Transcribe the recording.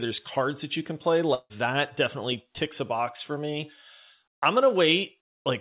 there's cards that you can play like that definitely ticks a box for me. I'm going to wait like